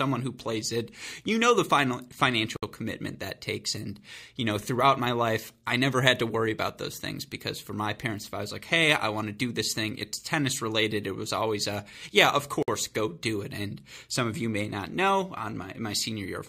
someone who plays it. You know the final financial commitment that takes and you know throughout my life I never had to worry about those things because for my parents if I was like, "Hey, I want to do this thing. It's tennis related." It was always a, "Yeah, of course, go do it." And some of you you may not know, on my, my senior year of